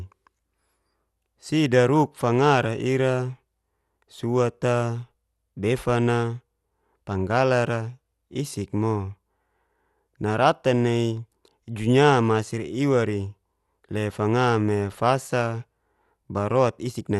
si daruk fangare ira suat'ta, befan'a. panggala'ra isik mo naratan nai junya masir iwari le fanga me fasa barot isik nai